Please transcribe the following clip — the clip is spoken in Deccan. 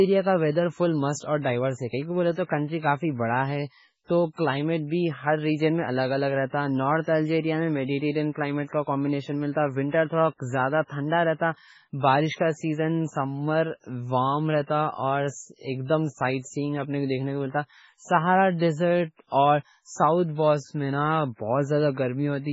الجیریا کا ویدر فل مست اور ڈائیورز ہے، کائیں کوں بولے تو کنٹری کافی بڑا ہے تو کلائمیٹ بھی ہر ریجن میں الگ الگ رہتا۔ نورتھ الجیریا میں میڈیٹیرین کلائمیٹ کا کمبینیشن ملتا۔ ونٹر تھوڑا زیادہ تھنڈا رہتا، بارش کا سیزن، سمر وارم رہتا اور اکدم سائٹ سیئنگ اپنے کو دیکھنے کو ملتا۔ سہارا ڈیزرٹ اور ساؤتھ میں بہت زیادہ گرمی ہوتی،